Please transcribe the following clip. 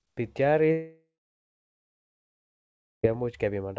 Pityriasis kemuch kepimandaano